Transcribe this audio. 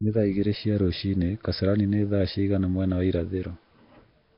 ni thaa igĩrĩ cia rũcinĩ kasarani nĩ thaa cigana mwena wa irathĩro